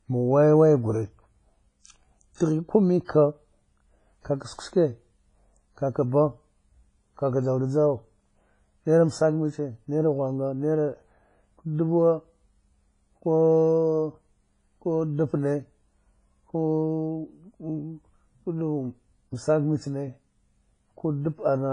ma waya waya gwre, deghin da komka ka, ka skwa ski, ka ba ka juwda juwa naira ska mbici naira ghwaa, dubawa ku dcine, ku skam bicine ko dpi an